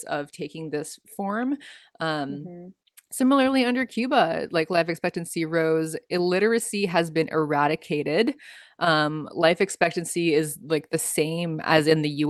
of taking this form um mm-hmm. Similarly, under Cuba, like life expectancy rose, illiteracy has been eradicated. Um, life expectancy is like the same as in the